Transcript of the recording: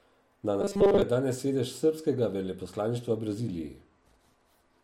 Na naslovu je danes sedež srbskega veleposlaništva v Braziliji.